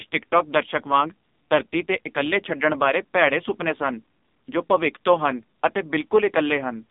TikTok ਦਰਸ਼ਕ ਵਾਂਗ ਧਰਤੀ 'ਤੇ ਇਕੱਲੇ ਛੱਡਣ ਬਾਰੇ ਭੈੜੇ ਸੁਪਨੇ ਸਨ, ਜੋ ਭਵਿੱਖ ਤੋਂ ਹਨ ਅਤੇ ਬਿਲਕੁਲ ਇਕੱਲੇ ਹਨ।